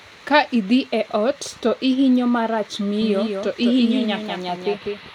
Ka idhi e ot to ihinyo marach miyo, to ihinyo nyaka nyathi''.